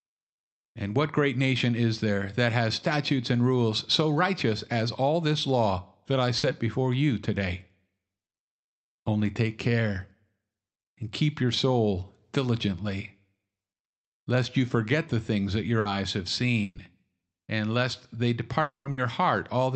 And what great nation is there that has statutes and rules so righteous as all this law that I set before you today? Only take care and keep your soul diligently, lest you forget the things that your eyes have seen, and lest they depart from your heart all the